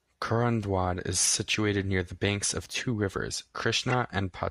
Kurundwad is situated near the banks of two rivers, Krishna and